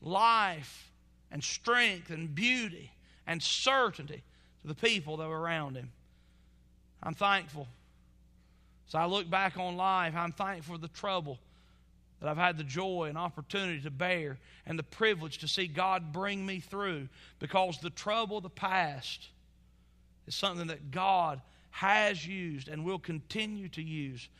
life and strength and beauty and certainty to the people that were around him. I'm thankful. As I look back on life, I'm thankful for the trouble that I've had the joy and opportunity to bear and the privilege to see God bring me through because the trouble of the past is something that God has used and will continue to use